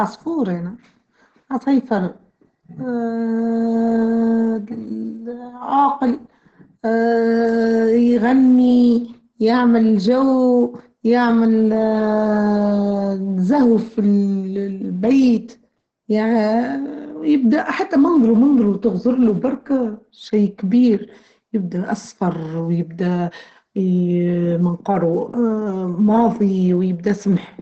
العصفور أنا أطيب فرق اااا عاقل اااا يغني يعمل جو يعمل زهو في البيت اااا و يبدأ حتى منظره منظره تغذر له بركة شي كبير يبدأ أصفر ويبدأ يمنقره ماضي ويبدأ يسمح.